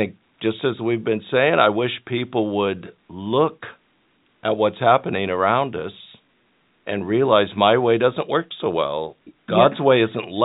think just as we've been saying, I wish people would look at what's happening around us and realize my way doesn't work so well. God's yeah. way isn't